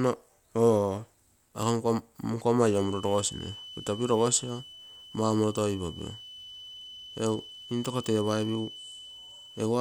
oo ako nkomma iomuro rogosine, petopio rogosio, maumoro toipopio. Egu intoko tepaigu egu